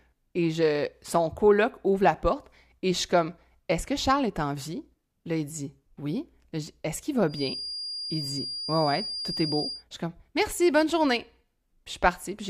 et je, son coloc ouvre la porte et je suis comme, est-ce que Charles est en vie? Là, il dit, oui. Est-ce qu'il va bien? Il dit, ouais, ouais, tout est beau. Je suis comme, merci, bonne journée. Puis je suis partie, puis